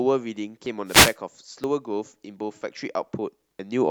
reading came on the back of slower growth in both factory output and new